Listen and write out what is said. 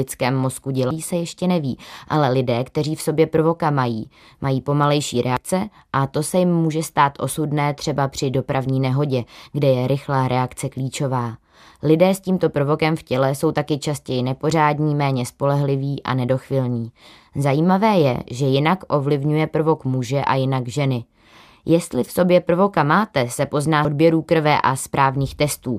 lidském mozku dělají, ještě neví, ale lidé, kteří v sobě prvoka mají, mají pomalejší reakce a to se jim může stát osudné třeba při dopravní nehodě, kde je rychlá reakce klíčová. Lidé s tímto provokem v těle jsou taky častěji nepořádní, méně spolehliví a nedochvilní. Zajímavé je, že jinak ovlivňuje provok muže a jinak ženy. Jestli v sobě prvoka máte, se pozná odběrů krve a správných testů,